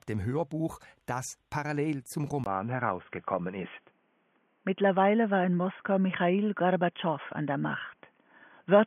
dem Hörbuch, das parallel zum Roman herausgekommen ist. Mittlerweile war in Moskau Michail Gorbatschow an der Macht. Wörter